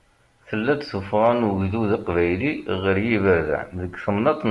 Tella-d tuffɣa n ugdud aqbayli ɣer yiberdan deg temnaḍt n